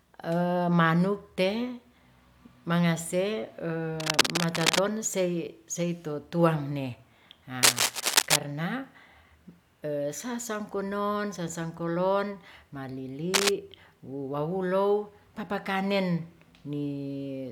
manuk te mangase mataton sei sei tu tuangne karna, sasangkunnon sasangkolon malili' wawulow papakanen ni